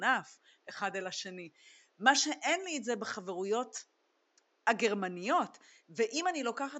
מטונף, אחד אל השני. מה שאין לי את זה בחברויות הגרמניות. ואם אני לוקחת